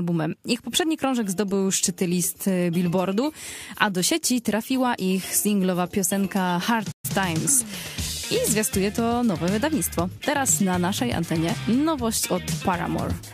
albumem. Ich poprzedni krążek zdobył szczyty list Billboardu, a do sieci trafiła ich singlowa piosenka Hard Times i zwiastuje to nowe wydawnictwo. Teraz na naszej antenie nowość od Paramore.